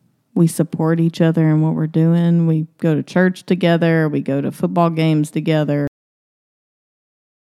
We support each other in what we're doing. We go to church together. We go to football games together.